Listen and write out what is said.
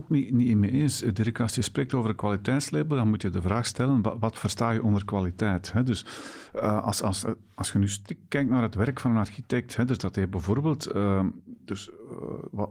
ook niet, niet mee eens. Eh, Dirk, als je spreekt over een kwaliteitslabel, dan moet je de vraag stellen, wat, wat versta je onder kwaliteit? Hè? Dus eh, als, als, eh, als je nu kijkt naar het werk van een architect, hè, dus dat hij bijvoorbeeld, ehm, dus, waar,